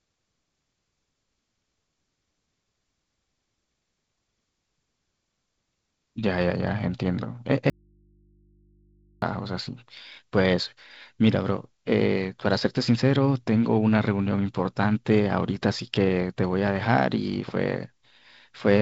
Ya, ya, ya, entiendo. E- Es, trabajo así. Pues, mira, bro, eh, para serte sincero, tengo una reunión importante ahorita, así que te voy a dejar y fue,